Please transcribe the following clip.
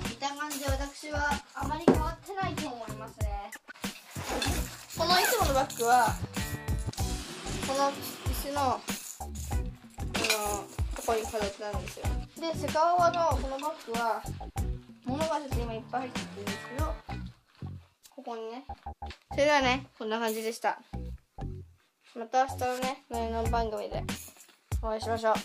見た感じ私はあまり変わってないと思いますねこのいつものバッグはこの石のあのここに飾ってあるんですよでセカオワのこのバッグは物がちょっと今いっぱい入ってるんですけどここにねそれではねこんな感じでしたまた明日のね、の番組でお会いしましょう。